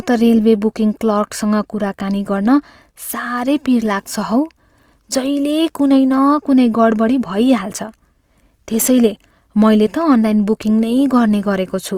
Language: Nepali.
त रेलवे बुकिङ क्लर्कसँग कुराकानी गर्न साह्रै पिर लाग्छ हौ। जहिल्यै कुनै न कुनै गडबडी भइहाल्छ। त्यसैले मैले त अनलाइन बुकिङ नै गर्ने गरेको छु।